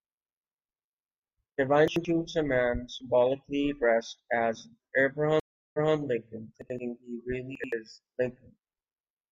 Devine shoots a man symbolically dressed as Abraham Lincoln, thinking he really is Lincoln.